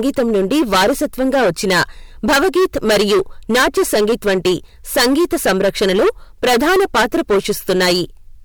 సంగీతం నుండి వారసత్వంగా వచ్చిన భవగీత్ మరియు నాట్య సంగీత్ వంటి సంగీత సంరక్షణలో ప్రధాన పాత్ర పోషిస్తున్నాయి.